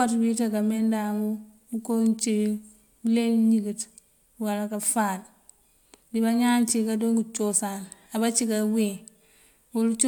bíţa kamee ndank ko uncí wí bëleenj bëñingënţ wala kafáal. Biba ñaan cíwi kado cosan abá cí kawín wul